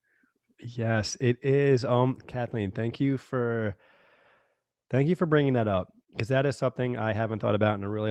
Yes, it is. Um, Kathleen, thank you for thank you for bringing that up because that is something I haven't thought about in a really